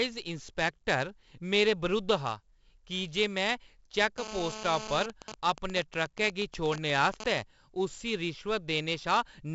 inspector मेरे बरुद्ध हा की जे में चेैक्कपोस्टा उप्पर अपने ट्रकै गी छोड़ने आस्तै उस्सी रिश्वत देने शा